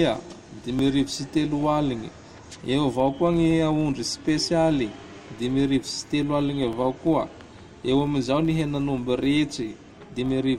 dimy arivo sy telo aligne, eo avao koa gny aondry spesialy dimy arivo telo aligne avao koa, eo amzao ny henan'omby ritry dimy arivo